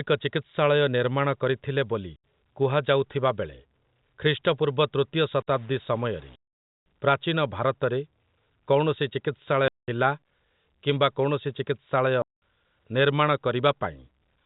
ଚିକିତ୍ସାଳୟ ନିର୍ମାଣ କରିଥିଲେ ବୋଲି କୁହାଯାଉଥିବା ବେଳେ, ଖ୍ରୀଷ୍ଟପୂର୍ବ ତୃତୀୟ ଶତାବ୍ଦୀ ସମୟରେ ପ୍ରାଚୀନ ଭାରତରେ କୌଣସି ଚିକିତ୍ସାଳୟ ଥିଲା କିମ୍ବା କୌଣସି ଚିକିତ୍ସାଳୟ ନିର୍ମାଣ କରିବା ପାଇଁ